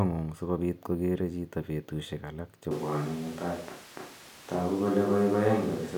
kongung sigopit kogere chito betusiek alak chebwane eng tai. Tagu kole boiboen kabisa